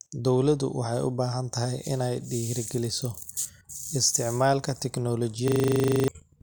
Dawladdu waxay u baahan tahay inay dhiirigeliso isticmaalka tignoolajiyada